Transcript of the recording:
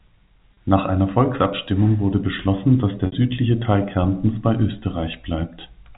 Nach einer Volksabstimmung wurde beschlossen, dass der südliche Teil Kärntens bei Österreich bleibt.